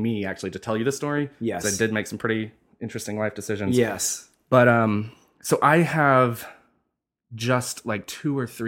me actually to tell you the story yes i did make some pretty interesting life decisions yes but um so i have just like two or three